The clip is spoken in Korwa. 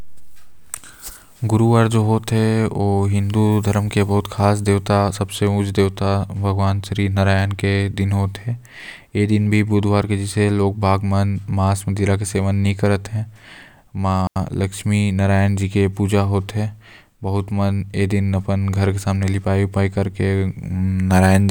गुरुवार जो दिन है ओ ब्रह्माण्ड के सबसे उच्य आऊ सबसे कृपालु आऊ दयालु भगवान के होएल भगवन् श्री नारायण के दिन। ए दिन बहुत खास होएल काबर की भगवान् के दिन ही ऐसन है। आऊ भगवान के बारे म कुछ भी बोलना हमर तुच्छताओं